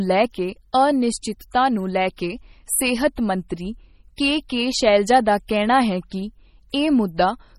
ਲੈ ਕੇ ਅਨਿਸ਼ਚਿਤਤਾ ਨੂੰ ਲੈ ਕੇ ਸਿਹਤ ਮੰਤਰੀ ਕੇ ਕੇ ਸ਼ੈਲਜਾ ਦਾ ਕਹਿਣਾ ਹੈ ਕਿ ਇਹ ਮੁੱਦਾ